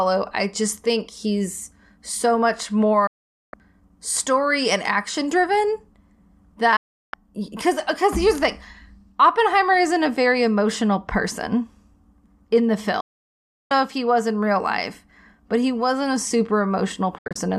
hollow. I just think he's so much more story and action driven that because because here's the thing oppenheimer isn't a very emotional person in the film know if he was in real life but he wasn't a super emotional person in